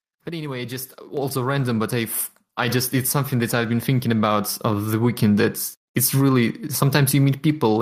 But anyway, just also random, but i I just, it's something that I've been thinking about of the weekend that it's really, sometimes you meet people